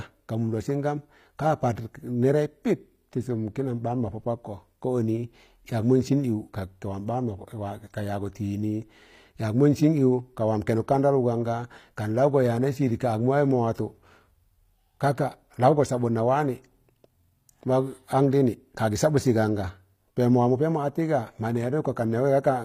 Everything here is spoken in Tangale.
kọ mụm lọsịn gam, ka paad nẹrẹị pịp tị sụm kịnam baan mọ pọ pakkọ, ka ọnị yag mọndsịn ịwụ, kad wam baan ka yagọ tị yịnị, yag mọndsịn ịwụ ka wam kẹnụk kan ndal wụ ganga, kan lawọgo yana sịrị ka- ag mụ wụ mọ watụ ka ka laụgọ sabụtna waanị, mọk ang dịnị ka- agị sabụtsị ganga pẹmọ wa mọ pẹmọ a tịga ma nẹrụkọ kan negọị ga ka